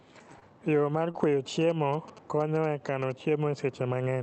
Yoo mar kweyo chiemo konyo e kano chiemo e seche mang'eny